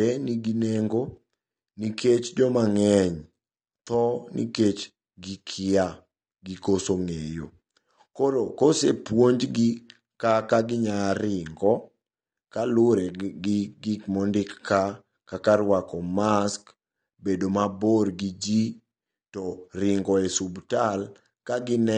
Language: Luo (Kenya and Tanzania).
nigi nengo nikech joma ng'eny thoo nikech gikia gi koso ng'eyo, koro kosepuonj gi kaka ginyaringo kalure gi gikmondik ka kaka ruako mask, bedo mabor gi jii, to ringo e subtal ka gineno